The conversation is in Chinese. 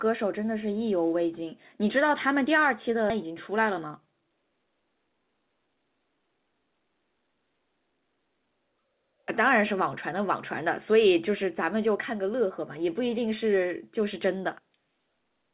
歌手真的是意犹未尽，你知道他们第二期的已经出来了吗？呃当然是网传的，网传的，所以就是咱们就看个乐呵嘛，也不一定是就是真的。